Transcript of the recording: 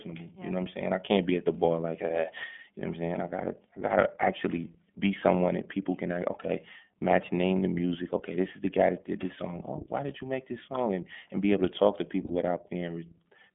Yeah. You know what I'm saying? I can't be at the bar like, ah, you know what I'm saying? I gotta, I gotta actually be someone that people can, like, okay, match name the music. Okay, this is the guy that did this song. Oh, why did you make this song? And and be able to talk to people without being